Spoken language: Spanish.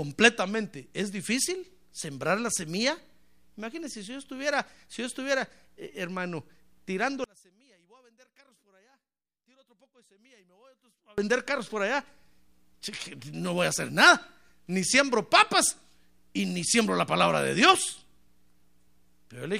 completamente es difícil sembrar la semilla, imagínense si yo estuviera, si yo estuviera, eh, hermano, tirando la semilla y voy a vender carros por allá, tiro otro poco de semilla y me voy a vender carros por allá, no voy a hacer nada, ni siembro papas y ni siembro la palabra de Dios. Pero yo le